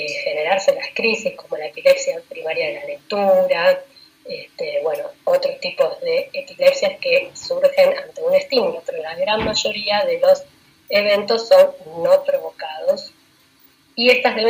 generarse las crisis, como la epilepsia primaria de la lectura, este, bueno, otros tipos de epilepsias que surgen ante un estímulo, pero la gran mayoría de los eventos son no provocados y estas deben